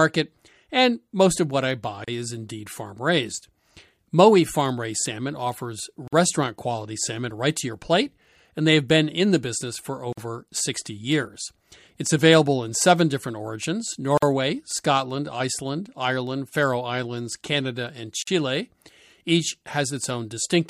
and most of what I buy is indeed farm raised. Mowi Farm Raised Salmon offers restaurant quality salmon right to your plate, and they have been in the business for over 60 years. It's available in seven different origins Norway, Scotland, Iceland, Ireland, Faroe Islands, Canada, and Chile. Each has its own distinctive